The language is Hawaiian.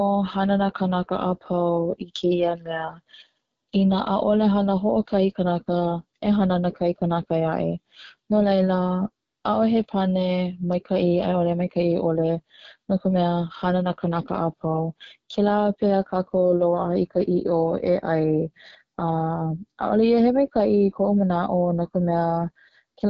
hana na kanaka a pau i keia mea ina 'a'ole hana ho'okahi kanaka e hana ana na kanaka 'e a'e no laila 'a'ohe pane maika'i 'ai'ole maika'i 'ole no ka mea hana na kanaka apau kela pehea kakou loa'a i ka i'o e 'ai a 'a'ole ia he mea maika'i ko'u mana'o no ka mea kela